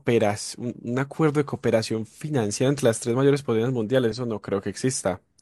cooperación, un, acuerdo de cooperación financiera entre las tres mayores potencias mundiales, eso no creo que exista.